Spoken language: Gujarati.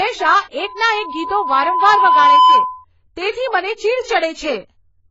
હંમેશાં એકના એક ગીતો વારંવાર વગાડે છે, તેથી મને ચીડ ચડે છે.